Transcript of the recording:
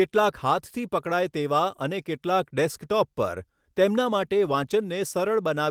કેટલાક હાથથી પકડાય તેવા અને કેટલાક ડેસ્કટોપ પર, તેમના માટે વાંચનને સરળ બનાવી